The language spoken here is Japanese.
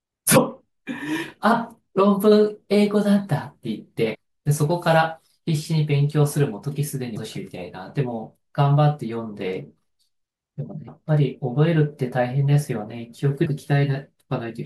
そう。あ、論文英語なんだって言って、で、そこから必死に勉強するも時すでに遅しみたいな。でも、頑張って読んで、でもね、っぱり覚えるって大変ですよね。記憶力鍛えなとかないとい